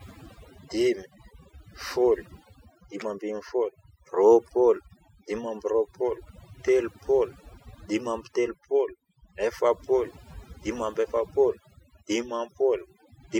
dimy, folo, dimy ambin'ny folo, roapolo, dimy amby roapolo, telopolo, dimy amby telopolo, efapolo, dimy amby efapolo, dimampolo,